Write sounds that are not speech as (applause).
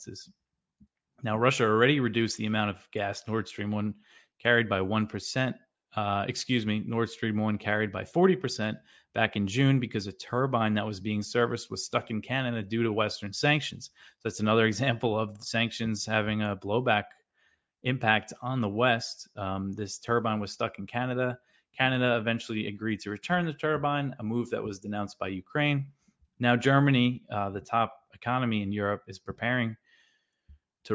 Now, Russia already reduced the amount of gas Nord Stream 1 carried by 1% uh, excuse me, Nord Stream 1 carried by 40% back in June because a turbine that was being serviced was stuck in Canada due to Western sanctions. So that's another (laughs) example of sanctions having a blowback impact on the West. Um, this turbine was stuck in Canada. Canada eventually agreed to return the turbine, a move that was denounced by Ukraine. Now, Germany, uh, the top economy in Europe, is preparing to